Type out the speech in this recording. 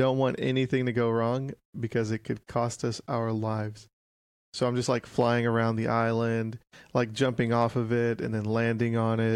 don't want anything to go wrong because it could cost us our lives. So I'm just like flying around the island, like jumping off of it and then landing on it